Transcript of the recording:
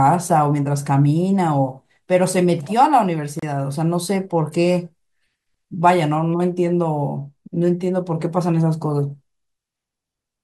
casa o mientras camina o... Pero se metió a la universidad, o sea, no sé por qué, vaya, no, no entiendo, no entiendo por qué pasan esas cosas.